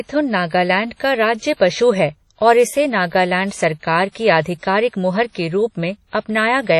मिथुन नागालैंड का राज्य पशु है और इसे नागालैंड सरकार की आधिकारिक मुहर के रूप में अपनाया